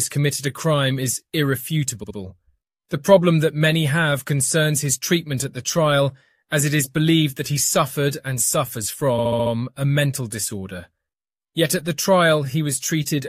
committed a crime is irrefutable. The problem that many have concerns his treatment at the trial, as it is believed that he suffered and suffers from a mental disorder. Yet at the trial, he was treated